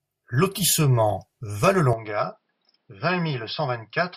Lotissement Valle Longa, vingt mille cent vingt-quatre